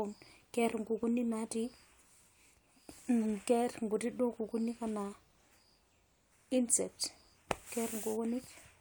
kerr enkukuni natii Kerr enkuti kukuni enaa insect neeku